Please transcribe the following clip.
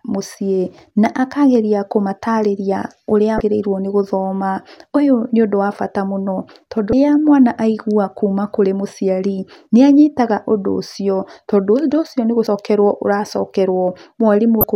mũciĩ, na akageria kũmatarĩria ũrĩa magĩrĩirwo nĩ gũthoma, ũyũ nĩ ũndũ wa bata mũno tondũ rĩrĩa mwana aĩgwa kuuma kũrĩ mũciari, nĩa nyitaga ũndũ ũcio tondũ ũndũ ũcio nĩ gũcokerwo ũracokerwo mwarimũ